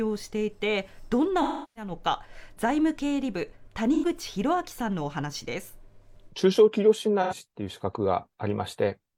業をしていてどんなのか財務経理部谷口博明さんのお話です中小企業診断士っていう資格がありまして、